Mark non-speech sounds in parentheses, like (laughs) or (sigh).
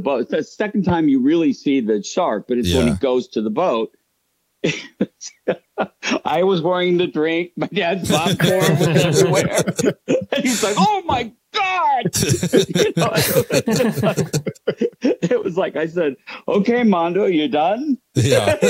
boat. It's the second time you really see the shark, but it's yeah. when he goes to the boat. (laughs) I was wearing the drink. My dad's popcorn was everywhere. (laughs) and he's like, oh my God. (laughs) you know, it, was like, it, was like, I said, okay, Mondo, you done? Yeah.